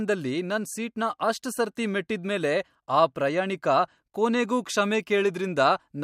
ವಿಮಾನ್ದಲ್ಲಿ ನನ್ ಸೀಟ್ನ ಅಷ್ಟ್ ಸರ್ತಿ ಮೆಟ್ಟಿದ್ಮೇಲೆ ಆ ಪ್ರಯಾಣಿಕ ಕೊನೆಗೂ ಕ್ಷಮೆ ಕೇಳಿದ್ರಿಂದ